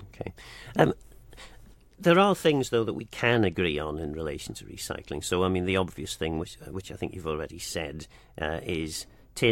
Okay. Um, there are things, though, that we can agree on in relation to recycling. So, I mean, the obvious thing, which, uh, which I think you've already said, uh, is